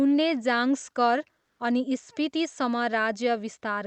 उनले जाङ्स्कर अनि स्पितीसम्म राज्य विस्तार